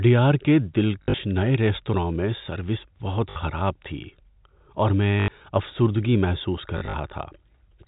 اڈیار کے دلکش نئے ریستوراں میں سروس بہت خراب تھی اور میں افسردگی محسوس کر رہا تھا